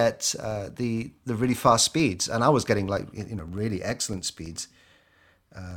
get uh, the the really fast speeds. And I was getting like you know really excellent speeds, um,